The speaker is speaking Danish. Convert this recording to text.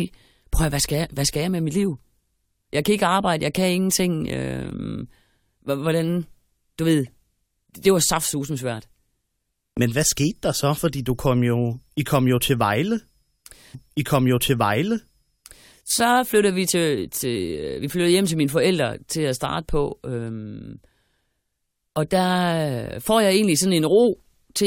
prøv hvad skal, jeg, hvad skal jeg med mit liv? Jeg kan ikke arbejde, jeg kan ingenting. Øh, hvordan, du ved, det var saftsusensvært. svært. Men hvad skete der så? Fordi du kom jo, I kom jo til Vejle så flytter vi til, til øh, vi flytter hjem til mine forældre til at starte på. Øhm, og der får jeg egentlig sådan en ro til,